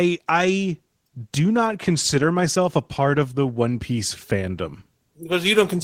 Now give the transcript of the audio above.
I I do not consider myself a part of the One Piece fandom because you don't consider